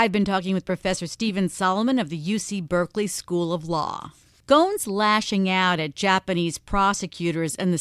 I've been talking with Professor Steven Solomon of the UC Berkeley School of Law. Ghosn's lashing out at Japanese prosecutors and the